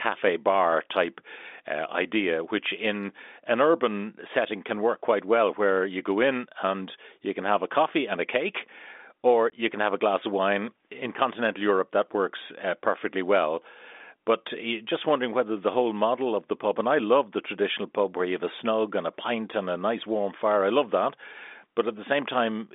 cafe bar type uh, idea, which in an urban setting can work quite well, where you go in and you can have a coffee and a cake or you can have a glass of wine. In continental Europe, that works uh, perfectly well. But eh, just wondering whether the whole model of the pub, and I love the traditional pub where you have a snug and a pint and a nice warm fire. I love that. But at the same time,